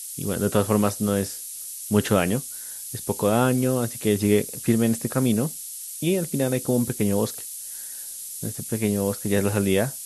Y bueno, de todas formas no es mucho daño, es poco daño, así que sigue firme en este camino. Y al final hay como un pequeño bosque. En Este pequeño bosque ya es la salida